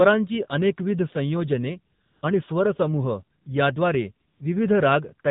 स्वरांची अनेकविध संयोजने आणि स्वरसमूह याद्वारे विविध राग